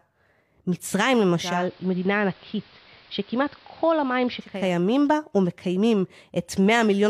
מצרים למשל היא מדינה ענקית, שכמעט כל המים שקיימים בה ומקיימים את 100 מיליון